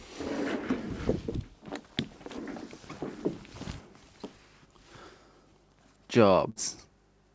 jobs